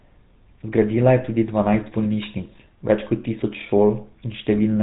Zgradila je tudi dvanajst bolnišnic, več kot tisoč šol in številne